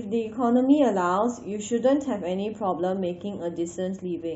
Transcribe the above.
the economy allows you shouldn't have any problem making a decent living